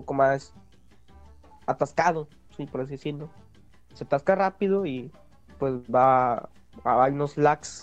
poco más atascado, sí, por así decirlo. Se atasca rápido y pues va, a unos lags